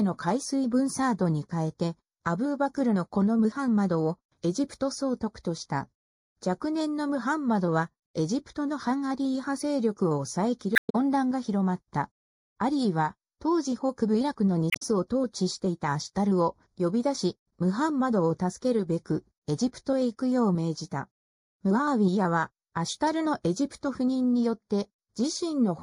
の海水分サードに変えて、アブーバクルのこのムハンマドをエジプト総督とした。若年のムハンマドは、エジプトのハンアリー派勢力を抑えき混乱が広まった。アリーは、当時北部イラクの西スを統治していたアシュタルを呼び出し、ムハンマドを助けるべく、エジプトへ行くよう命じた。ムアーウィアは、アシュタルのエジプト赴任によって、自身の